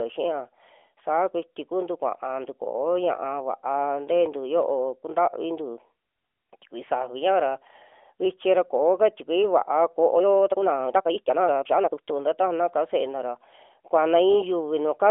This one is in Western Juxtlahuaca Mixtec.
xiiya saa kuiti kuntu kuantu koo ña'a va'a tentu yoo kuntavintu, tikui safi ñaja ra vichi ra ko'oka tikui vaa kooyo, takuna ntaka itiana ra kixiana tutu nta tajana ka'a se'ena ra, kuana i'i yuvi nuu